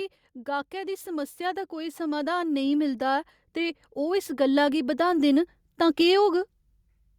गाह्‌कै दी समस्या दा कोई समाधान नेईं मिलदा ऐ ते ओह् इस गल्ला गी बधांदे न तां केह् होग?